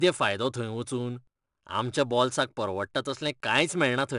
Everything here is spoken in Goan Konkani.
फायदो थंय वचून? आमच्या बोल्साक परवडटा तसलें कांयच मेळना थंय.